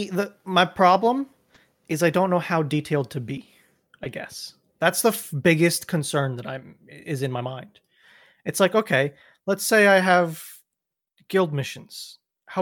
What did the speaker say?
the my problem is I don't know how detailed to be, I guess. That's the f- biggest concern that I'm is in my mind. It's like, okay, let's say I have guild missions. How